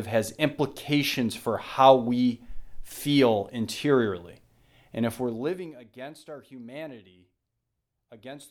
has implications for how we feel interiorly. And if we're living against our humanity, against